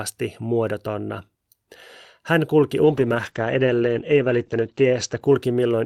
hitaasti muodotonna. Hän kulki umpimähkää edelleen, ei välittänyt tiestä, kulki milloin